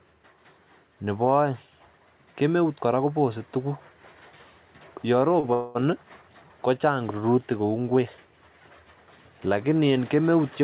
nebo oeng kemeut kora kobose tuguk yon roboni kochang rurutik kou ngwek lakini en